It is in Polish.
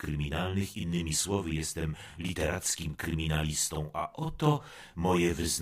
kryminalnych, innymi słowy jestem literackim kryminalistą, a oto moje wyznanie